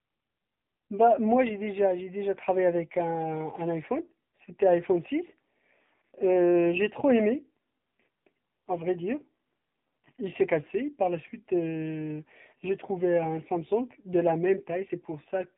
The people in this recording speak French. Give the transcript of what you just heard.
Bah, moi, j'ai déjà, j'ai déjà travaillé avec un, un iPhone. C'était iPhone 6. Euh, j'ai trop aimé, à vrai dire. Il s'est cassé. Par la suite, euh, j'ai trouvé un Samsung de la même taille. C'est pour ça